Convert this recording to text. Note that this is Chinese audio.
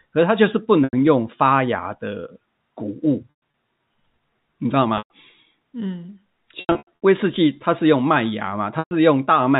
可是它就是不能用发芽的谷物，你知道吗？嗯，像威士忌，它是用麦芽嘛，它是用大麦